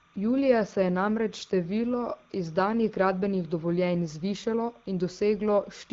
Julija se je namreč število izdanih gradbenih dovoljenj zvišalo in doseglo